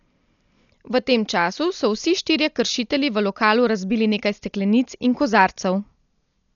V tem času so vsi štirje kršitelji v lokalu razbili nekaj steklenic in kozarcev.